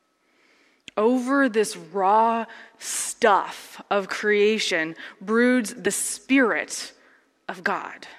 Over this raw stuff of creation broods the spirit of God.